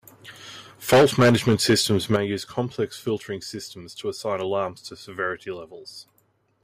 Fault management systems may use complex filtering systems to assign alarms to severity levels.